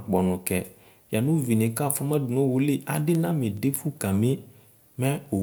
ɔni kɛ yanʋvini kafʋama dʋnʋ owili adi name defʋ kam mɛ